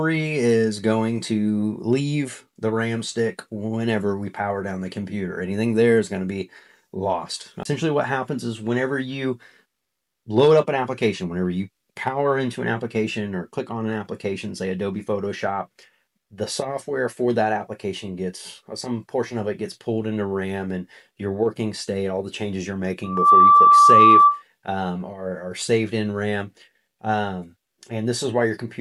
memory is going to leave the RAM stick whenever we power down the computer. Anything there is going to be lost. Essentially what happens is whenever you load up an application, whenever you power into an application or click on an application, say Adobe Photoshop, the software for that application gets uh, some portion of it gets pulled into RAM and your working state, all the changes you're making before you click save um, are, are saved in RAM. Um, and this is why your computer